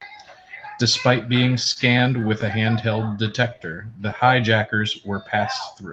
Despite being scanned with a hand-held detector, the hijackers were passed through.